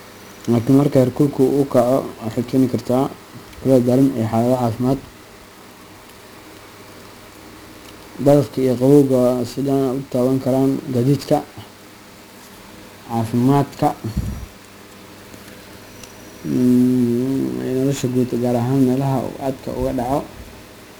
laakiin marka heerkulku aad u kaco, waxay keeni kartaa kulayl daran iyo xaalado caafimaad. Barafka iyo qabowgu waxay si gaar ah u taaban karaan gaadiidka, caafimaadka, iyo nolosha guud, gaar ahaan meelaha uu aadka uga dhaco.